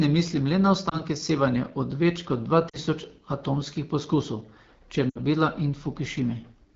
ne mislim le na ostanke sevanja od več kot dva tisoč atomskih poskusov, Černobila in Fukušime.